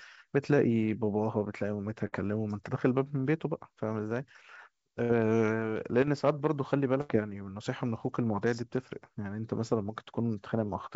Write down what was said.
بتلاقي باباها بتلاقي مامتها اتكلموا ما انت داخل باب من بيته بقى فاهم ازاي آه لان ساعات برضو خلي بالك يعني النصيحه من اخوك المواضيع دي بتفرق يعني انت مثلا ممكن تكون متخانق مع